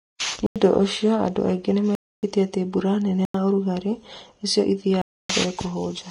Nĩ ũndũ ũcio, andũ aingĩ nĩ metĩkĩtie atĩ mbura nene na ũrugarĩ nĩcio ithiaga mbere kũhunja.